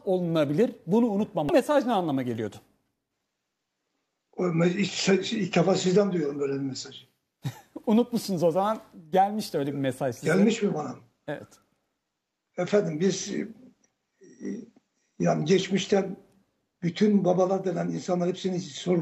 olunabilir. Bunu unutmamak mesaj ne anlama geliyordu? İlk defa sizden duyuyorum böyle bir mesajı. Unutmuşsunuz o zaman. Gelmişti öyle bir mesaj size. Gelmiş mi bana? Evet. Efendim biz e, yani geçmişten bütün babalar denen insanlar hepsini sorguladığım